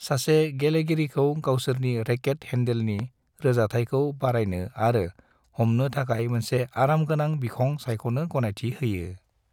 सासे गेलेगिरिखौ गावसोरनि रेकेट हेन्डेलनि रोजाथायखौ बारायनो आरो हमनो थाखाय मोनसे आराम गोनां बिखं सायख'नो गनायथि होयो।